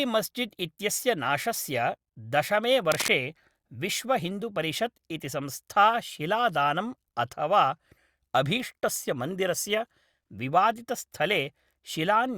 बाब्रीमस्जिद् इत्यस्य नाशस्य दशमे वर्षे विश्वहिन्दुपरिषद् इति संस्था शिलादानं अथवा अभीष्टस्य मन्दिरस्य विवादितस्थले